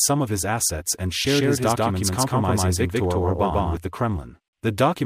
some of his assets and shared his documents compromising Viktor Orban with the Kremlin. The document